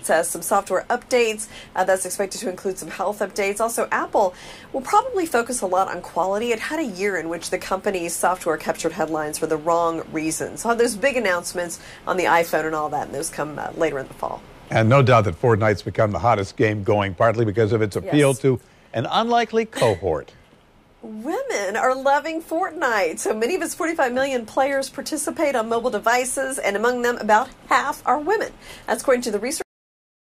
says, uh, some software updates. Uh, that's expected to include some health updates. Also, Apple will probably focus a lot on quality. It had a year in which the company's software captured headlines for the wrong reasons. So those big announcements on the iPhone and all that, and those come uh, later in the fall. And no doubt that Fortnite's become the hottest game going, partly because of its appeal yes. to an unlikely cohort. Women are loving Fortnite. So many of its 45 million players participate on mobile devices, and among them, about half are women. That's according to the research